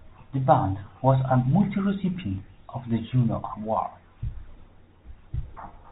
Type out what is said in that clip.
The band was a multi-recipient of the Juno Award.